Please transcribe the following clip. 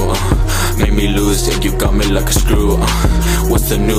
uh, Make me lose, yeah, you got me like a screw uh, What's the news,